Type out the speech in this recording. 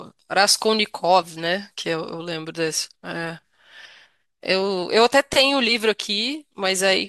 Raskolnikov, né? Que eu, eu lembro desse. é. Eu, eu até tenho o livro aqui, mas aí